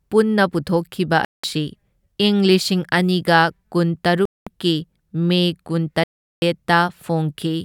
ꯄꯨꯟꯅ ꯄꯨꯊꯣꯛꯈꯤꯕ ꯑꯁꯤ ꯏꯪ ꯂꯤꯁꯤꯡ ꯑꯅꯤꯒ ꯀꯨꯟꯇꯔꯨꯛꯀꯤ ꯃꯦ ꯀꯨꯟꯇꯔꯦꯠꯇ ꯐꯣꯡꯈꯤ꯫